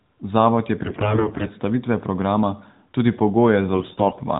Zavod je pripravil predstavitve programa, tudi pogoje za vstop